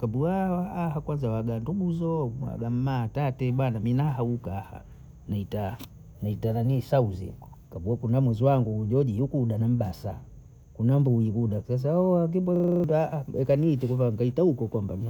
kaduawa aha kwanza waganduzo wagamma atake bana mina hauka aha, nita nanii sauzi, kawambia kuna mwuzwi wangu ujeji ukuda nambasa, kuna mbwiu uda, sasa wewe akiba ambia ukamite kusema kaite huko huko mbai,